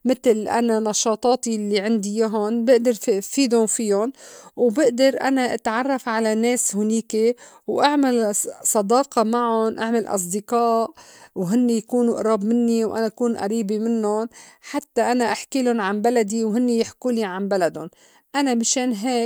متل أنا نشاطاتي الّي عندي ياهُن بئدر في- فيدُن فيُّن وبئدر أنا أتعرّف على ناس هُنيكة وأعمل ص- صداقة معُن أعمل أصدقاء وهنّي يكونو أريبة منّي وأنا كون أريبة منّن حتّى أنا أحكيلُن عن بلدي وهنّي يحكولي عن بلدُن أنا من شان هيك.